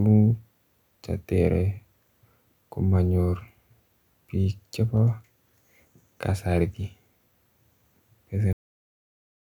tuguk Che yaei komonyor bik chebo kasari besendap